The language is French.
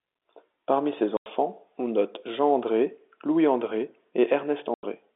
Parmi ses enfants, on note Jean André, Louis André et Ernest André.